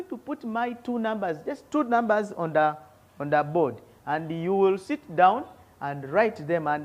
to put my two numbers, just two numbers on the, on the board and you will sit down and write them and